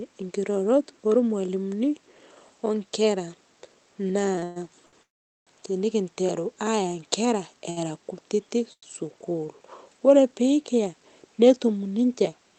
enkirorot olmaalimoni onkeraa naa tinikinteruu ayaa nkera eraa kutitii Sukuul, ore pikiya netum ninshee